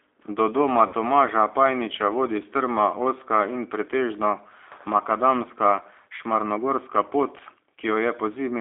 Do doma Tomaža Pajniča vodi strma, ozka in pretežno makadamska Šmarnogorska pot, ki jo je pozimi